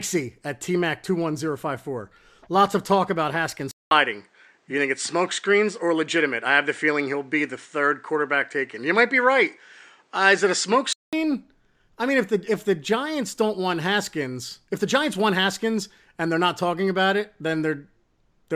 Banksy at TMAC21054. Lots of talk about Haskins sliding. You think it's smokescreens or legitimate? I have the feeling he'll be the third quarterback taken. You might be right. Uh, is it a smokescreen? I mean, if the if the Giants don't want Haskins, if the Giants want Haskins and they're not talking about it, then they're they're